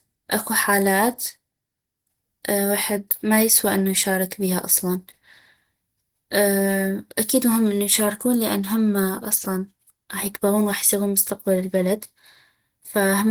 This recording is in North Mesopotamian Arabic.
اكو حالات ويحد ما يسوى انو يشارك بيها اصلا اكيد مهم انو يشاركون لان هما اصلا غاح يكبغون غاح يصيغون مستقبل البلد فهما